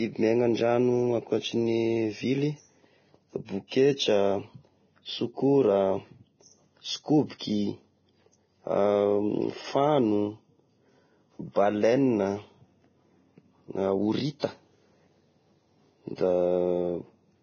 Biby miaigna andragno ankoatrane vily: boketra, sokora ,sokoboky, fano, baleine, horita, da